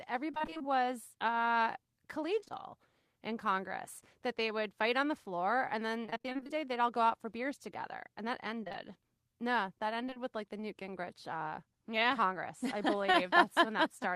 everybody was uh, collegial in Congress, that they would fight on the floor and then at the end of the day, they'd all go out for beers together. And that ended. No, that ended with like the Newt Gingrich uh, yeah. Congress, I believe. that's when that started.